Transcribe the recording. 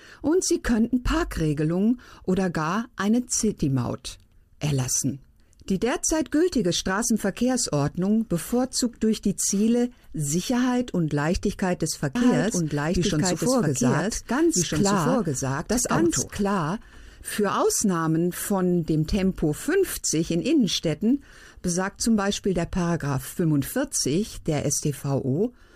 Und sie könnten Parkregelungen oder gar eine City-Maut erlassen. Die derzeit gültige Straßenverkehrsordnung bevorzugt durch die Ziele Sicherheit und Leichtigkeit des Verkehrs, wie schon zuvor gesagt, ganz klar das Auto. Für Ausnahmen von dem Tempo 50 in Innenstädten besagt zum Beispiel der Paragraph 45 der StVO,